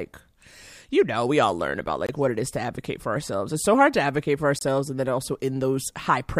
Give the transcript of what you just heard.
you know, we all learn about like what it is to advocate for ourselves. It's so hard to advocate for ourselves, and then also in those high